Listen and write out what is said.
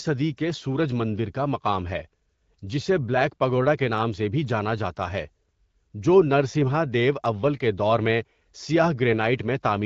صدی کے سورج مندر کا مقام ہے، جسے بلیک پگوڈا کے نام سے بھی جانا جاتا ہے، جو نرسمہادیو اول کے دور میں سیاہ گرینائٹ میں تعمیر